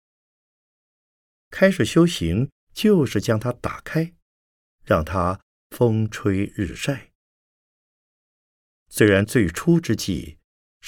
开始修行就是将它打开，让它风吹日晒。虽然最初之际